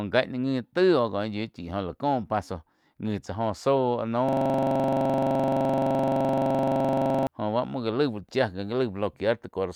gai npa ngi tai oh ko yiu chí jo la có paso ngi tsáh joh zon joh muo ja laig chia muoh ga lai bloquear tsai corazon